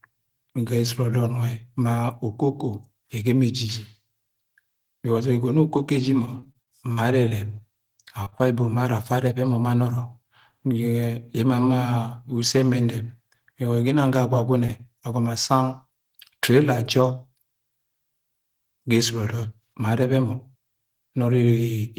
ga esud ọdọt nwẹ ma okoko ega mo ejiji because ẹgọnọ yẹ okoko ejiji mo ma girẹrẹb akwa ibom bẹ ara afa arẹbẹ mọ ma nọrọ uso ẹmẹ ẹnẹb. Because ginang ga agwagune agọmọ asang trela jọp, ga esud ọ dọt, ma arẹbe mọ nọrọ iri